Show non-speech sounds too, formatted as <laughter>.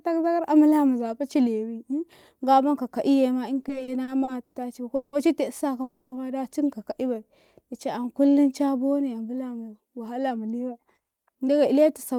gar-tagzagar ambula ma nzafaci lewi <hesitation> ngaman ka ka'iyema inkaye na matacibai ko ci ted sakayema da cin ka ka'ibai dici an kullun ca bone ambulama wahala ma lewai, ndagei uetu